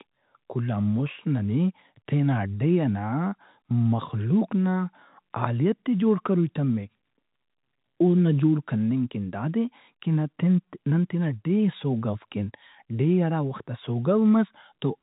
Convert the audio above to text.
کل آن مُست ننے تینا ڈیھ ئنا مخلوق نا حالیت ئے جوڑ کروئی تمک۔ اونا جوڑ کننگ کن داد اے کہ نتِن- نن تینا ڈیھ ئے سوگو کین۔ ڈیھ ہراوخت آ سوگو مس تو